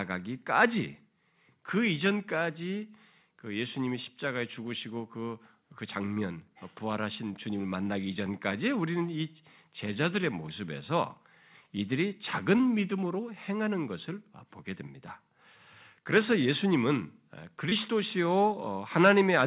나아가기까지 그 이전까지 그 예수님이 십자가에 죽으시고 그그 그 장면, 부활하신 주님을 만나기 이전까지 우리는 이 제자들의 모습에서 이들이 작은 믿음으로 행하는 것을 보게 됩니다. 그래서 예수님은 그리스도시요 어, 하나님의